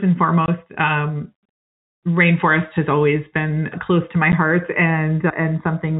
and foremost um, rainforest has always been close to my heart and uh, and something